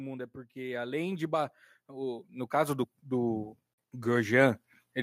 mundo é porque, além de. Ba... O, no caso do, do Grosjean, ele